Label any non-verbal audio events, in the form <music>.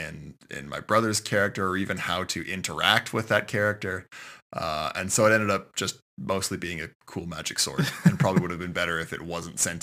in in my brother's character or even how to interact with that character. Uh, and so it ended up just mostly being a cool magic sword <laughs> and probably would have been better if it wasn't sentient.